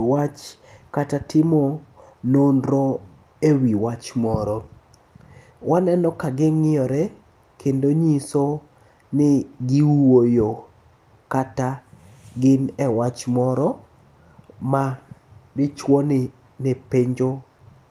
wach kata timo nonro e wii wach moro. Waneno ka ging'iore kendo nyisoni giwuoyo kata gine wach moro ma dichuoni nepenjo